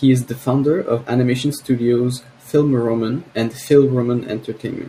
He is the founder of animation studios Film Roman and Phil Roman Entertainment.